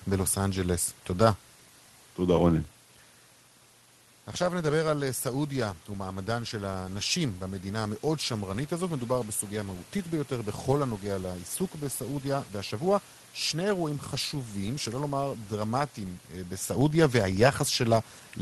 בלוס אנג'לס, תודה. תודה רונן. עכשיו נדבר על אה, סעודיה ומעמדן של הנשים במדינה המאוד שמרנית הזאת. מדובר בסוגיה מהותית ביותר בכל הנוגע לעיסוק בסעודיה, והשבוע שני אירועים חשובים, שלא לומר דרמטיים, אה, בסעודיה והיחס שלה